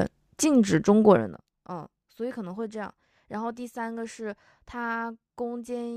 禁止中国人的，嗯，所以可能会这样。然后第三个是他攻坚